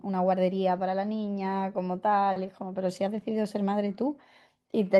una guardería para la niña, como tal, y es como, pero si has decidido ser madre tú. Y te-